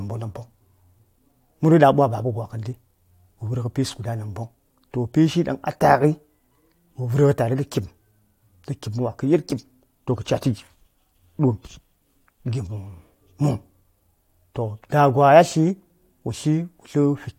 namboŋ namboŋ toh muryo ɗaŋ a ɓwa baba gwa ghəndi pishi ɗaŋ a ta ghəi wo vərghə tare tə kipm wa kə yir kipm wa to kə ca gib du:n gib nuŋ da: gwa ya tli wotli wo səŋ fi